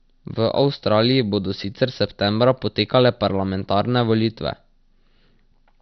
V Avstraliji bodo sicer septembra potekale parlamentarne volitve.